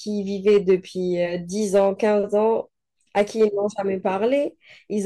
qui ils vivaient depuis euh, 10 ans, 15 ans, à qui ils n'ont jamais parlé. Ils